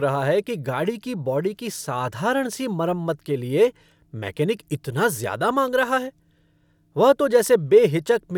रहा है कि गाड़ी की बॉडी की साधारण सी मरम्मत के लिए मैकेनिक इतना ज्यादा माँग रहा है! वह तो जैसे बेहिचक